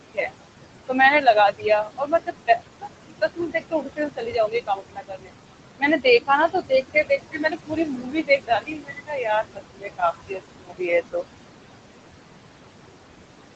है तो मैंने लगा दिया और मैं जब पै- मैं दस मिनट देख के उठ के चली जाऊंगी काम अपना करने मैंने देखा ना तो देखते देखते मैंने पूरी मूवी देख डाली मैंने कहा यार सच में काफी अच्छी मूवी है तो